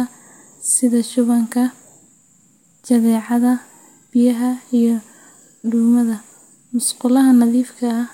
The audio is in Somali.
sida shubanka, jadeecada biyaha, iyo duumada. Musqulaha nadiifka ah